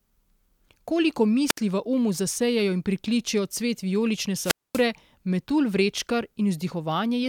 Koliko misli v umu zasejejo in prikličejo cvet vijolične metulj vrečkar in vzdihovanje